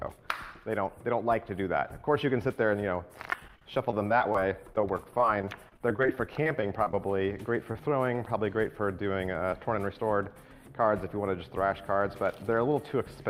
go. They don't, they don't like to do that. Of course, you can sit there and, you know, shuffle them that way. They'll work fine. They're great for camping, probably. Great for throwing, probably great for doing uh, torn and restored cards if you want to just thrash cards, but they're a little too